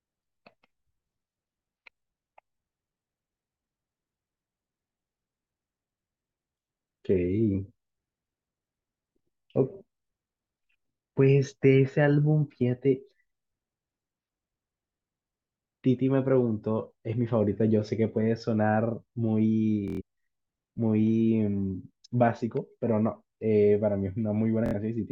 Ok. Oh, pues de ese álbum, fíjate, Titi me preguntó, es mi favorita, yo sé que puede sonar muy, muy mm, básico, pero no. eh, para mí es una muy buena canción y si